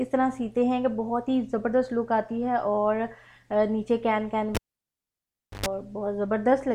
इस तरह सीते हैं कि बहुत ही ज़बरदस्त लुक आती है और नीचे कैन कैन भी और बहुत ज़बरदस्त